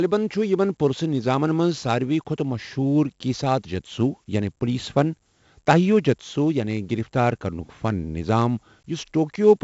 غٲلبن چُھ یمن پُلسہٕ نَظامن منز سارِویہ كھوتہٕ مشہوٗر كیسات جّتسوٗ یعنے( پولیس فن ) تایہو جُتسوٗ یعنے ( گِرفتار كرنُك فن ) نظام یُس ٹوكِیو